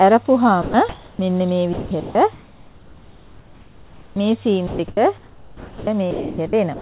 ඇරපුහාම මෙන්න මේ විදිහට මේ සීම් දෙක අපිට මේ විදිහට එනවා.